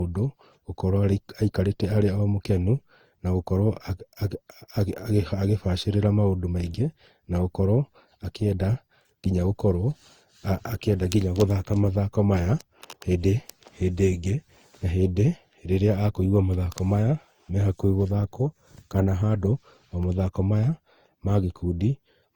mũndũ gũkorwo aikarĩte arĩ o mũkenu na gũkorwo agĩbacĩrĩra maũndũ maingĩ na gũkorwo akĩenda nginya gũkorwo, akĩenda nginya gũthaka mathako maya hĩndĩ, hĩndĩ ĩngĩ na hĩndĩ rĩrĩa akũigwa mathako maya mehakuhĩ gũthakwo kana handũ mathako maya ma gĩkundi